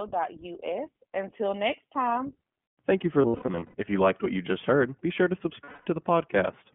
bizradio.us. Until next time. Thank you for listening. If you liked what you just heard, be sure to subscribe to the podcast